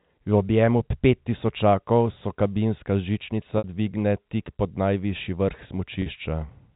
V objemu pettisočakov se kabinska žičnica dvigne tik pod najvišji vrh smučišča.